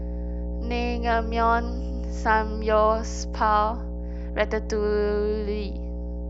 Naengmyeon Samgyeopsal Ratatouille